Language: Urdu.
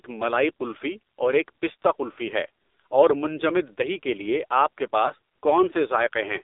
ملائی قلفی اور ایک پِستہ قلفی ہے اور منجمد دہی کے لیے آپ کے پاس کون سے ذائقے ہیں؟